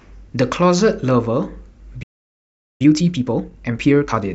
The Closet Lover Beauty People and Pierre Cardin